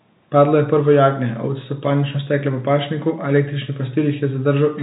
Padlo je prvo jagnje, ovce so panično stekle po pašniku, a električni pastir jih je zadržal